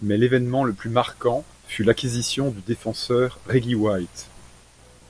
Mais l’événement le plus marquant fut l’acquisition du défenseur Reggie White.